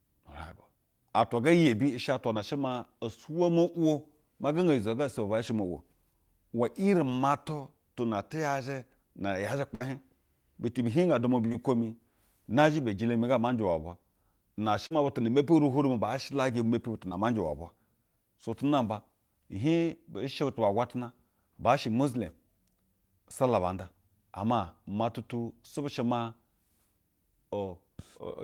Aj atwa ga eyehi she atwa. Na shɛ maa uwo mo wo ma gnaga unyi zoga isevwɛ aba zha she mo wo uwe iri umatu tu na ate yaje na gaye ukpali butu bi hii nga dunwa, biyikwo mi. Nazhe biyejilo mi gana ama nje iwe nazhe biyejilo mi ga ama nje iwe bwa. Na she maa butu ne mepi yuhuj remibi baa shelaje bi mepi. Butu na ama nje e uwa ubwa. So, te namba ihiij nshe butu ba agwatana, baa she muslem. Usala baa nda. Ama umatu swube she maa u’u